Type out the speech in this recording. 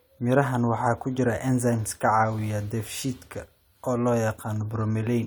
Mirahaan waxaa ku jira enzymes ka caawiya dheefshiidka oo loo yaqaan bromelain.